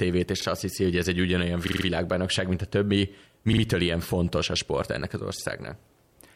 tévét, és azt hiszi, hogy ez egy ugyanolyan világbajnokság, mint a többi? Mitől ilyen fontos a sport ennek az országnak?